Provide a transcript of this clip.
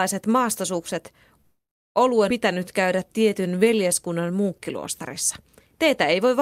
maastosukset. Oluen pitänyt käydä tietyn veljeskunnan muukkiluostarissa. Teitä ei voi